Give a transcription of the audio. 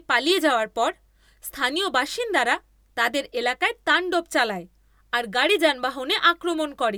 পালিয়ে যাওয়ার পর, স্থানীয় বাসিন্দারা তাদের এলাকায় তাণ্ডব চালায় আর গাড়ি যানবাহনে আক্রমণ করে।